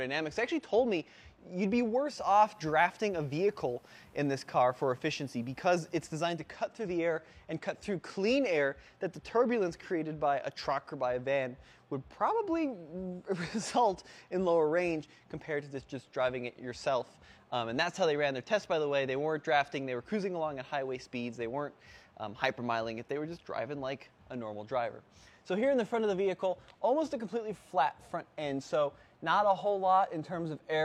aerodynamics, actually told me you'd be worse off drafting a vehicle in this car for efficiency because it's designed to cut through the air and cut through clean air that the turbulence created by a truck or by a van would probably result in lower range compared to just, just driving it yourself. Um, and that's how they ran their test, by the way. They weren't drafting, they were cruising along at highway speeds. They weren't um, hypermiling it, they were just driving like a normal driver. So here in the front of the vehicle, almost a completely flat front end. So not a whole lot in terms of